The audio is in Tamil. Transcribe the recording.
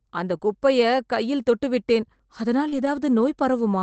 அந்த குப்பையை கையில் தொட்டுவிட்டேன் அதனால் ஏதாவது நோய் பரவுமா?